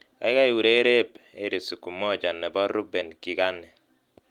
Kaikai urereb 'heri siku moja' nebo Reuben Kigane